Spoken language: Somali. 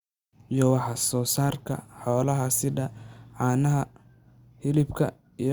iyo wax soo saarka xoolaha sida caanaha, hilibka, iyo